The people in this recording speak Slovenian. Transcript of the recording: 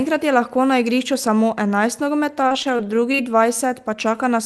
Naenkrat je lahko na igrišču samo enajst nogometašev, drugih dvajset pa čaka na